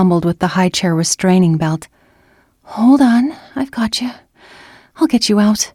fumbled with the high chair restraining belt. Hold on, I've got you. I'll get you out.